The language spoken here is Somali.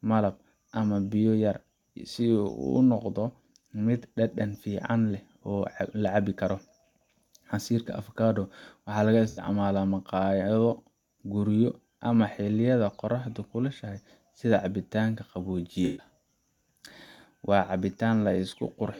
malab, ama biyo yar si uu u noqdo mid dhadhan fiican leh oo la cabbi karo. Casiirka avocado ga waxaa laga isticmaalaa maqaayado, guryo, ama xilliyada qorraxdu kulushahay sida cabitaanka qaboojiye Waa cabitaan la isku